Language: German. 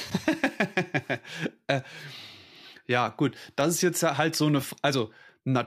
äh, ja, gut. Das ist jetzt halt so eine. Also,